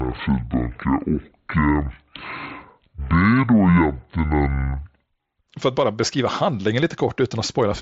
filbunker och uh, det är då egentligen en, för att bara beskriva handlingen lite kort utan att spoila för